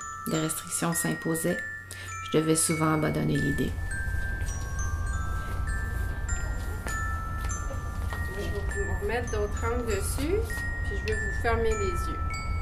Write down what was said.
des restrictions s'imposaient. Je devais souvent abandonner l'idée. Je vais vous remettre d'autres angles dessus, puis je vais vous fermer les yeux.